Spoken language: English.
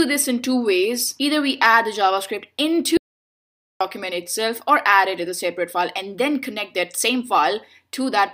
this in two ways. Either we add the JavaScript into document itself or add it to a separate file and then connect that same file to that